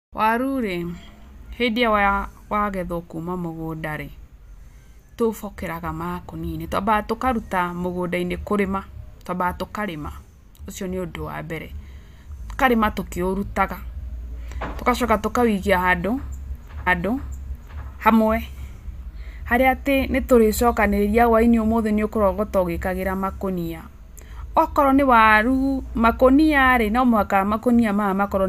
Waru rĩ, hĩndĩ ĩrĩa wagethwo kuma mũgũnda rĩ, tũ ũbokeraga makũnia-inĩ. Twambaga tũkaruta mũgũnda-inĩ, kũrĩma. Twambaga tũkarĩma. Ũcio nĩ ũndũ wa mbere. Tũkarĩma tũkĩũrutaga, tũgacoka tũkawikia handũ hamwe, harĩa atĩ nĩ tũrĩcokanĩrĩria hwainĩ ũmũthĩ, nĩ ũkũrogota ũgĩkagĩra makũnia. Okorwo nĩ waru, makũnia rĩ, no mũhaka makũnia maya makorwo